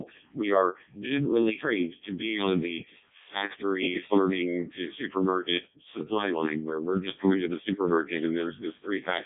we are generally trained to be on the factory farming to supermarket supply line where we're just going to the supermarket and there's this prepackaged